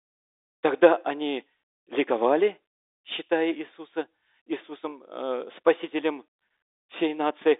Тогда они ликовали, считая Иисуса Иисусом э, спасителем всей нации,